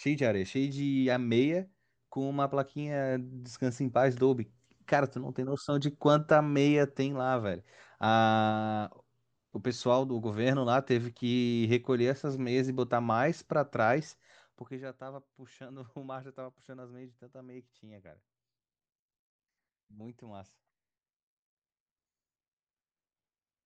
cheio de areia, cheio de ameia, com uma plaquinha Descanse em Paz Dolby. Cara, tu não tem noção de quanta ameia tem lá, velho. A, o pessoal do governo lá teve que recolher essas meias e botar mais pra trás, porque já tava puxando, o mar já tava puxando as meias de tanta ameia que tinha, cara. Muito massa.